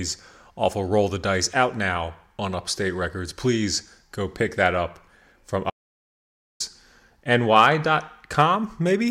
off of Roll the Dice, out now on Upstate Records. Please go pick that up from Records. NY.com, maybe?